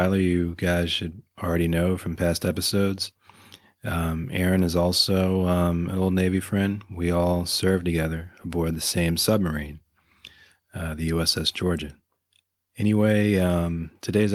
you guys should already know from past episodes. Um, Aaron is also um, an old Navy friend. We all served together aboard the same submarine, uh, the USS Georgia. Anyway, um, today's